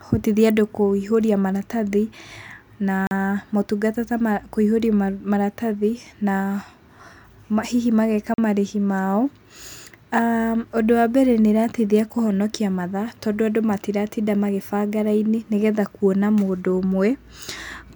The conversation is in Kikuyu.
andũ kũihũria maratathi, na motungata ta kũihũria maratathi na hihi mageka marĩhi mao. Ũndũ wa mbere nĩ ĩrateithia kũhonokia mathaa, tondũ andũ matiratinda magĩbanga raini, nĩgetha kuona mũndũ ũmwe,